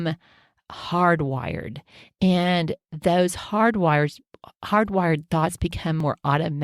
hardwired. And those hardwires hardwired thoughts become more